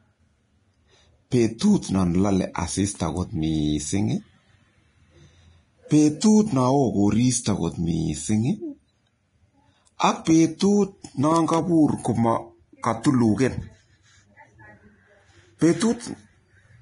petut nan lale asista missing', petut na oo korista kot missing' ak petut nan kapur ko katulugen.